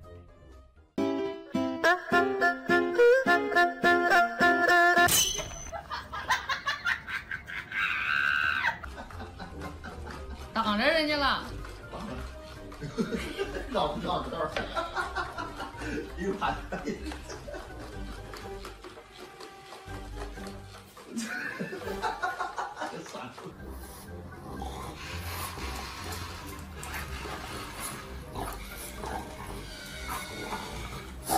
挡着人家了，挡了，绕 绕道儿，又